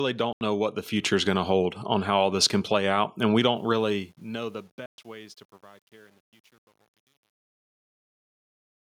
don't know what the future is going to hold on how all this can play out. And we don't really know the best ways to provide care in the future. But what we do know is that right now, the